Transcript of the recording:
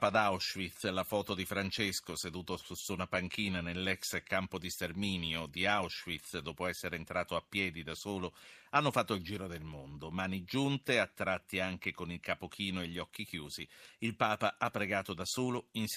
d'Auschwitz, la foto di Francesco seduto su una panchina nell'ex campo di sterminio di Auschwitz dopo essere entrato a piedi da solo, hanno fatto il giro del mondo. Mani giunte, attratti anche con il capochino e gli occhi chiusi, il Papa ha pregato da solo in